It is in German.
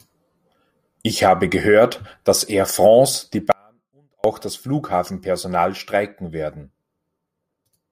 Ich habe gehört, dass Air France, die auch das Flughafenpersonal streiken werden.